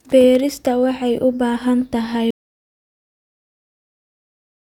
Beerista waxay u baahan tahay